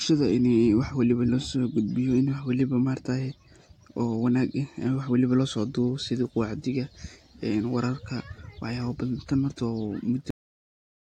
Bulshada ini wax walbo loosoo gudbiyo ini wax waliba maargtaye oo wanaag eh in wax waliba loosoo duubo sidha wacdiga, wararka, wax yaaba badan, tan horta mida oogu